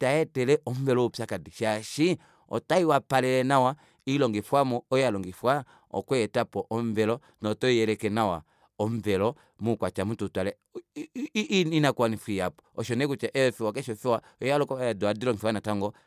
itayeetele omuvelo ou oupyakadi shaashi otai wapalele nawa oilongifwamo oyo yalongifwa okweetapo omuvelo notaiyeleke nawa omuvelo moukwatya omu tutale i- i- i- i- inakuwanifwa ihapu oshonee kutya eefewa keshe ofewa ohailongifwa